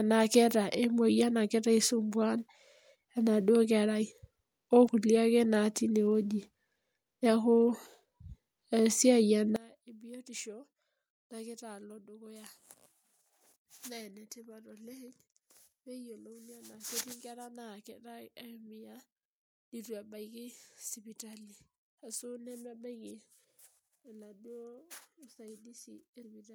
enaa keeta ai moyian nagira aisumbua enaduo kerrai onkulie ake natii ene wueji niaku esiai ena ee biotisho nagira alo dukuya, naa enetipat oleng peyiolouni enaa ketii nkerra naagira aumia nitu ebaiki sipitali ashu nemebaiki enaduo usaidizi sipitali